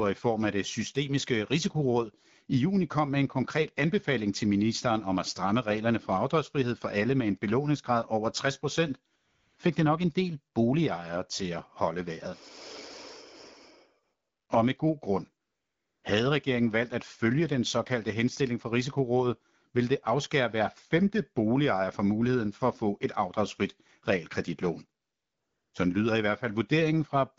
i form af det systemiske risikoråd i juni kom med en konkret anbefaling til ministeren om at stramme reglerne for afdragsfrihed for alle med en belåningsgrad over 60 fik det nok en del boligejere til at holde vejret og med god grund. Havde regeringen valgt at følge den såkaldte henstilling fra Risikorådet, ville det afskære hver femte boligejer fra muligheden for at få et afdragsfrit realkreditlån. Sådan lyder i hvert fald vurderingen fra